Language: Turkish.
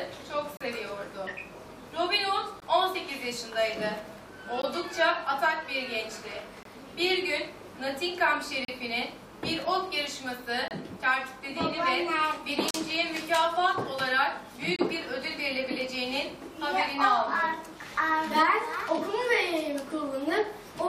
çok seviyordu. Robin Hood 18 yaşındaydı. Oldukça atak bir gençti. Bir gün Nottingham şerifinin bir ok yarışması tertiplediğini ve birinciye mükafat kadar büyük bir ödül verilebileceğinin haberini aldım. Ben okuma ve yayını kullanıp o